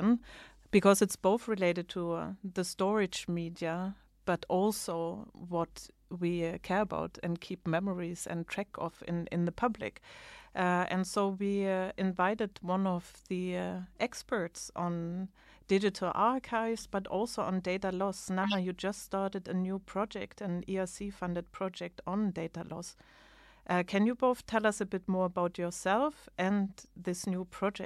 because it's both related to uh, the storage media, but also what we uh, care about and keep memories and track of in, in the public. Uh, and so we uh, invited one of the uh, experts on digital archives, but also on data loss. Nanna, you just started a new project, an ERC funded project on data loss. Uh, can you both tell us a bit more about yourself and this new project?